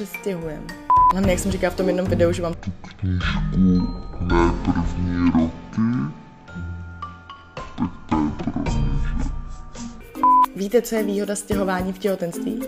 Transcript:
přestěhujem. Hlavně, jak jsem říkala v tom jednom videu, že mám tu knížku ne první roky, tak to je pro mě, že? Víte, co je výhoda stěhování v těhotenství?